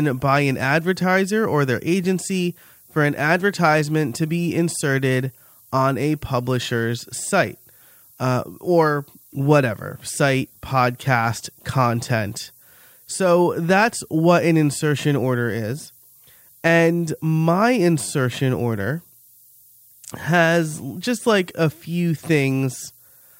by an advertiser or their agency for an advertisement to be inserted on a publisher's site uh, or whatever site, podcast, content. So that's what an insertion order is. And my insertion order has just like a few things